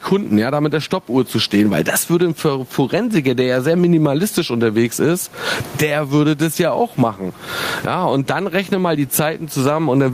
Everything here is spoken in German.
Sekunden, ja, da mit der Stoppuhr zu stehen, weil das würde ein Forensiker, der ja sehr minimalistisch unterwegs ist, der würde das ja auch machen. Ja, und dann rechne mal die Zeiten zusammen und dann